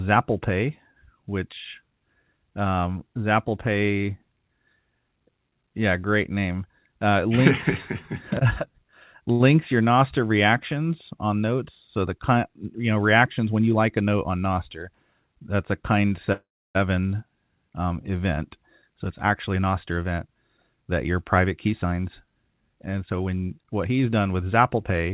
Zapple Pay, which um, Zapple Pay, yeah, great name. Uh, links links your Nostr reactions on notes. So the you know reactions when you like a note on Nostr, that's a kind seven um, event. So it's actually a Nostr event that your private key signs. And so when what he's done with Zapple Pay